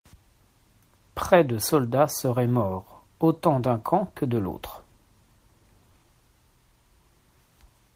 Près de soldats seraient morts, autant d'un camp que de l'autre.